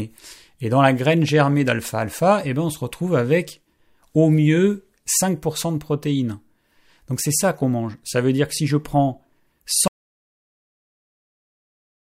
Et dans la graine germée d'alfalfa, eh ben, on se retrouve avec au mieux 5% de protéines. Donc c'est ça qu'on mange. Ça veut dire que si je prends 100